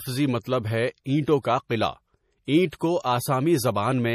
لفظی مطلب ہے 'اینٹوں کا قلعہ'، اینٹ کو آسامی زبان میں